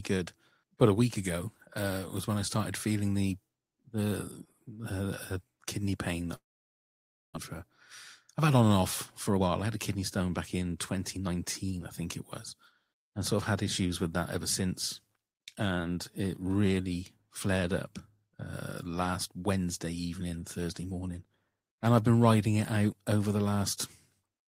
good. But a week ago uh, was when I started feeling the the uh, uh, kidney pain that for. I've had on and off for a while. I had a kidney stone back in 2019, I think it was, and sort of had issues with that ever since. And it really flared up uh, last Wednesday evening, Thursday morning, and I've been riding it out over the last